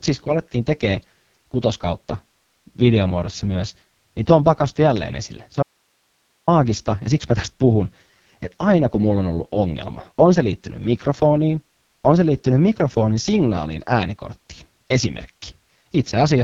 siis kun alettiin tekee kutoskautta videomuodossa myös, niin Tom pakastu jälleen esille. Se maagista, ja siksi mä tästä puhun, että aina kun mulla on ollut ongelma, on se liittynyt mikrofoniin, on se liittynyt mikrofonin signaaliin äänikorttiin. Esimerkki. Itse asiassa